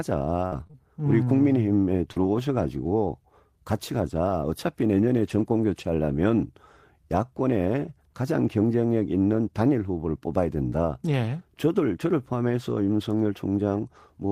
가자. 우리 음. 국민의힘에 들어오셔가지고 같이 가자. 어차피 내년에 정권 교체하려면 야권에 가장 경쟁력 있는 단일 후보를 뽑아야 된다. 예. 저들 저를 포함해서 윤석열 총장,